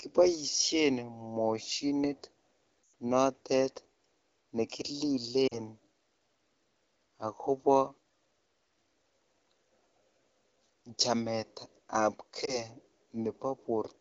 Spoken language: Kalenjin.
kipoishe moshinit notet nekililen agobo chamet ab kei nepo porto